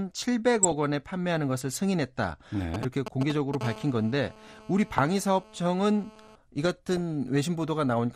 원에 판매하는 것을 승인했다. 네. 이렇게 공개적으로 밝힌 건데 우리 방위사업청은 이 같은 외신 보도가 나오니까